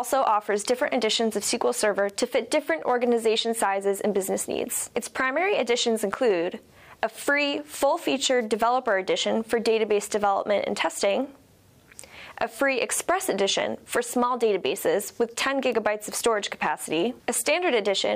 also offers different editions of SQL Server to fit different organization sizes and business needs. Its primary editions include a free, full-featured developer edition for database development and testing, a free Express Edition for small databases with 10 gigabytes of storage capacity, a Standard Edition